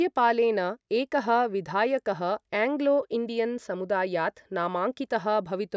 राज्यपालेन एकः विधायकः एङ्ग्लो इण्डियन् समुदायात् नामाङ्कितः भवितुम्